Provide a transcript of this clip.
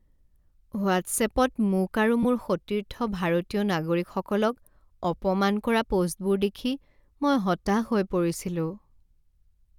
হোৱাট্ছএপত মোক আৰু মোৰ সতীৰ্থ ভাৰতীয় নাগৰিকসকলক অপমান কৰা প'ষ্টবোৰ দেখি মই হতাশ হৈ পৰিছিলোঁ।